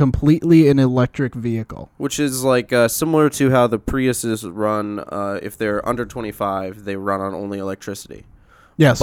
completely an electric vehicle. Which is like uh, similar to how the Priuses run. Uh, if they're under 25, they run on only electricity. Yes.